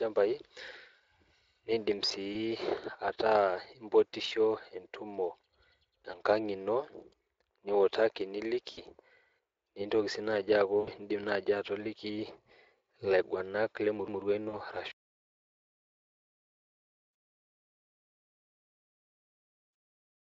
lolchambai , nindim sii ataa impotisho entumo enkang ino , niutaki niliki, nintoki sii naji aaku ,indim naji atoliki ilaiguanak lemurua ino naji